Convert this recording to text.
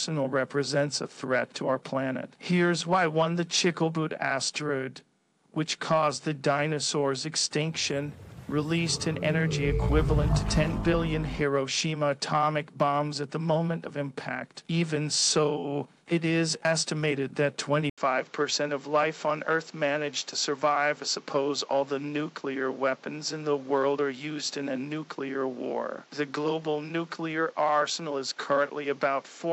represents a threat to our planet. Here's why one the Chicxulub asteroid, which caused the dinosaurs' extinction, released an energy equivalent to 10 billion Hiroshima atomic bombs at the moment of impact. Even so, it is estimated that 25% of life on Earth managed to survive. Suppose all the nuclear weapons in the world are used in a nuclear war. The global nuclear arsenal is currently about